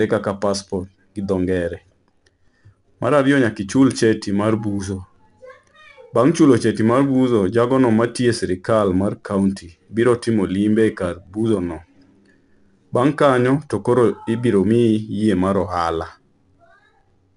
kaka passport gi dho ngere. Mar ariyo, nyaka ichul cheti mar buso, bang' chulo cheti mar buso, jagono matiyo e sirikal mar kaonti biro timo limbe e kar busono. Bang' kanyo to koro ibiro miyi yie mar ohala.